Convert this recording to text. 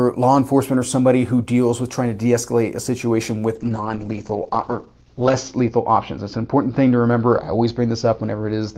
law enforcement or somebody who deals with trying to de escalate a situation with non lethal or less lethal options. It's an important thing to remember. I always bring this up whenever it is